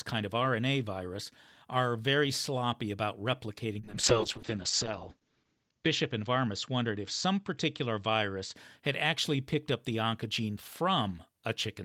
kind of RNA virus, are very sloppy about replicating themselves within a cell. Bishop and Varmus wondered if some particular virus had actually picked up the oncogene from a chicken